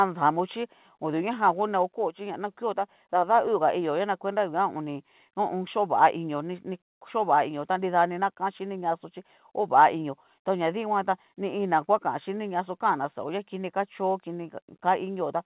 ñadamo chi oduñagan oneo ko chi'ña na kuio tá da da uga inio ña na cuenta nguan, oni kio va inio ni ni xhó va inio ta nidanina kan xhiniñaxó chí ova inio to na dikuan ta ni ina kua kan xhiniñayo kannáxao ña kini ka chóo kini ka inio tá